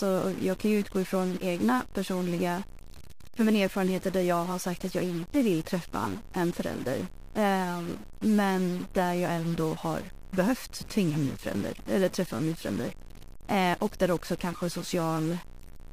Alltså, jag kan ju utgå ifrån egna personliga erfarenheter där jag har sagt att jag inte vill träffa en förälder. Eh, men där jag ändå har behövt tvinga min förälder, eller träffa min förälder. Eh, och där också kanske socialtjänsten